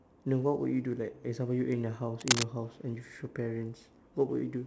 no what would you do like and some more you in a house in your house and with your parents what would you do